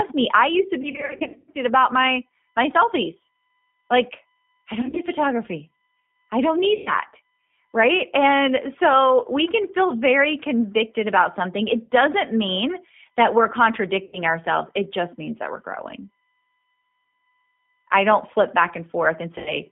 me, I used to be very convicted about my my selfies. Like, I don't need photography. I don't need that. Right. And so we can feel very convicted about something. It doesn't mean that we're contradicting ourselves. It just means that we're growing. I don't flip back and forth and say,